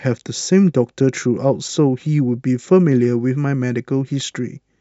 have the same doctor throughout so he would be familiar with my medical history